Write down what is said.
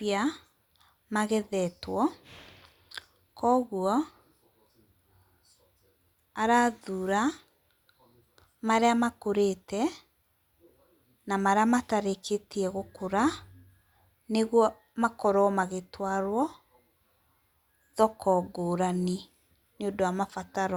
magetheto kogwo arathura maria makuriite na maria matarikitie gukura niguo makorwo magitwarwo thoko ngurani niundu wa mabataro